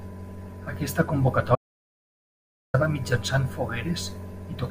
Aquesta convocatòria realitzava mitjançant fogueres i